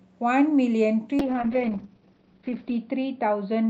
one million three hundred and fifty three thousand